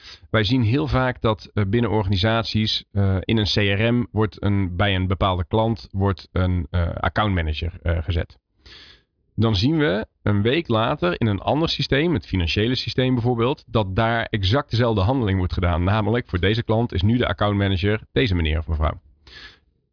Wij zien heel vaak dat binnen organisaties in een CRM wordt een, bij een bepaalde klant wordt een accountmanager gezet. Dan zien we een week later in een ander systeem, het financiële systeem bijvoorbeeld, dat daar exact dezelfde handeling wordt gedaan. Namelijk voor deze klant is nu de accountmanager deze meneer of mevrouw